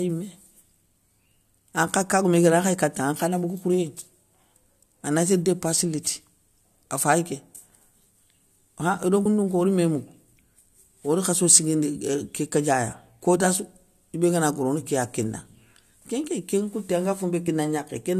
yiméy. Ankha kagoumé, igana khay katanŋa, ankha na bogou khouréyé nŋa, anati ir dépassi liti, afay ké. Akha odo goundounko or mé mougou, or khassou siguindi ké kadiaya, kotassou, ibé gana goro one kéya kinaŋa, kénké kénnkouté, anga foumbé kina gnakhé kéna